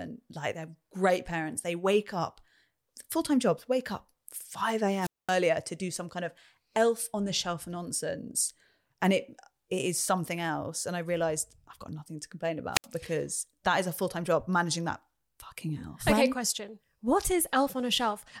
like they're great parents they wake up full-time jobs wake up 5 a.m earlier to do some kind of elf on the shelf nonsense and it it is something else and i realized i've got nothing to complain about because that is a full-time job managing that fucking elf okay when, question what is Elf on a Shelf?